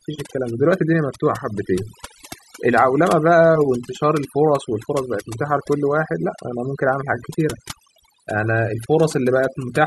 مفيش الكلام ده دلوقتي الدنيا مفتوحة حبتين العولمة بقى وانتشار الفرص والفرص بقت متاحة لكل واحد لا أنا ممكن أعمل حاجات كتيرة انا الفرص اللي بقت متاحه